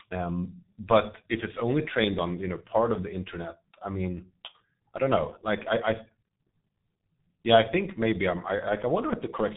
Um, but if it's only trained on you know part of the internet, I mean, I don't know. Like, I, I yeah, I think maybe I'm. I, like, I wonder what the correct